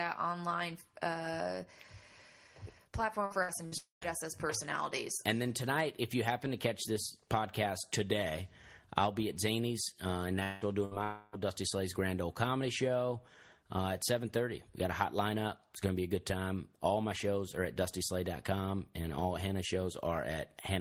uh, online uh, platform for us and just yeah. us as personalities. And then tonight, if you happen to catch this podcast today, I'll be at Zanies uh, in Nashville doing my Dusty Slay's Grand Old Comedy Show. Uh, at 7.30 we got a hot lineup it's going to be a good time all my shows are at dustyslay.com and all hannah shows are at